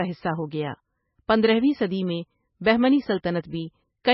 حصہ ہو گیا پندرہ ویں صدی میں بہمنی سلطنت بھی